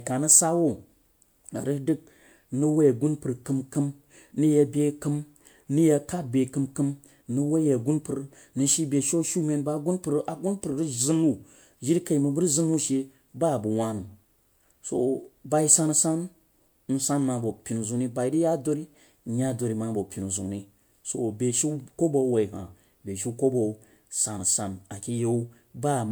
kah rag sa wu a rag dag woi agumpar kam kam n rag yabe kəm nrag ye kadbe kam na rag ye samupar nrag shibeshin shumen bag asumpar agunpar rag zanwu bag rag zan nu she jiri kaimang ba abəg wah nam, so bai san sansan nitwa abo pinuzauri bai rəg ya dori nya dori manf abo pinu zoun ri jo beshiu kobo a woi hah beshiu kobo sansan ake yau ba